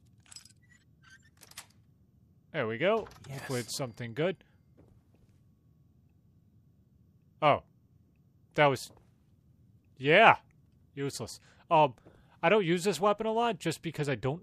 There we go. Yes. With something good. Oh. That was... Yeah. Useless. Um, I don't use this weapon a lot just because I don't